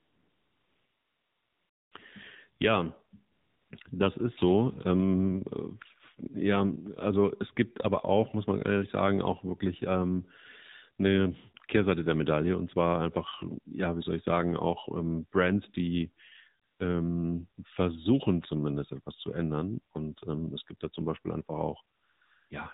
Ja, das ist so. Ähm, äh, ja, also es gibt aber auch, muss man ehrlich sagen, auch wirklich ähm, eine Kehrseite der Medaille. Und zwar einfach, ja, wie soll ich sagen, auch ähm, Brands, die ähm, versuchen zumindest etwas zu ändern. Und ähm, es gibt da zum Beispiel einfach auch ja,